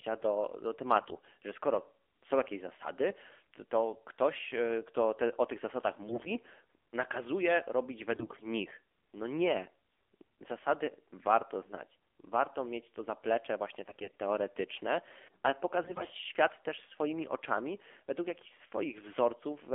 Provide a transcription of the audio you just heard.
do, do tematu, że skoro są jakieś zasady, to, to ktoś, e, kto te, o tych zasadach mówi, nakazuje robić według nich. No nie, zasady warto znać. Warto mieć to zaplecze właśnie takie teoretyczne, ale pokazywać świat też swoimi oczami, według jakichś swoich wzorców,